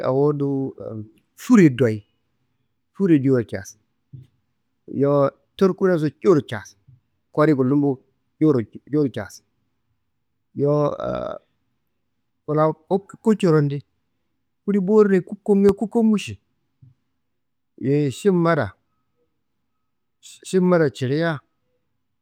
awo do furreye doyi, furreye cowuro casin. Yowo ndorkunaso cowuro casin kodi ngullumbu cowuro casin. Yowo kuna ku coron di kuliborreye yeyi šin mbada šin mbada cilia.